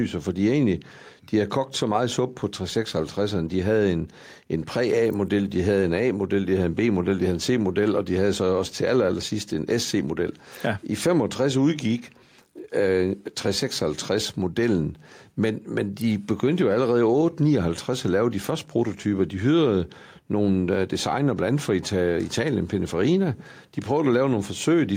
sig, fordi egentlig, de har kogt så meget suppe på 56'erne. De havde en, en præ-A-model, de havde en A-model, de havde en B-model, de havde en C-model, og de havde så også til aller, aller sidst en SC-model. Ja. I 65 udgik øh, 356-modellen, men, men de begyndte jo allerede i 859 at lave de første prototyper. De hyrede nogle øh, designer blandt for Italien, Pininfarina. De prøvede at lave nogle forsøg, de